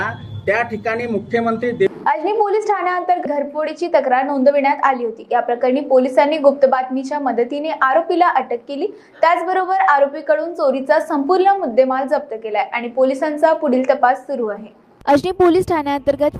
त्या ठिकाणी मुख्यमंत्री अजनी पोलीस ठाण्याअंतर्गत घरफोडीची तक्रार नोंदविण्यात आली होती या प्रकरणी पोलिसांनी गुप्त बातमीच्या मदतीने आरोपीला अटक केली त्याचबरोबर आरोपीकडून चोरीचा संपूर्ण मुद्देमाल जप्त केलाय आणि पोलिसांचा पुढील तपास सुरू आहे अजनी पोलीस ठाण्याअंतर्गत